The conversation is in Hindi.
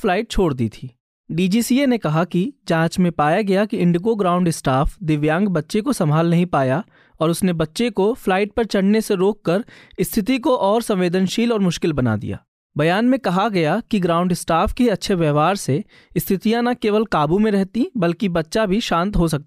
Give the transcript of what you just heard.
फ्लाइट छोड़ दी थी डीजीसीए ने कहा कि जांच में पाया गया कि इंडिगो ग्राउंड स्टाफ दिव्यांग बच्चे को संभाल नहीं पाया और उसने बच्चे को फ्लाइट पर चढ़ने से रोककर स्थिति को और संवेदनशील और मुश्किल बना दिया बयान में कहा गया कि ग्राउंड स्टाफ के अच्छे व्यवहार से स्थितियां न केवल काबू में रहती बल्कि बच्चा भी शांत हो सकता